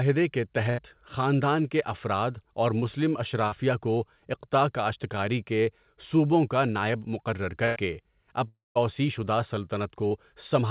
کے تحت خاندان کے افراد اور مسلم اشرافیہ کو اقطاع کاشتکاری کے صوبوںکا نائب مقرر کر کے توسیع شدہ سلطنت کو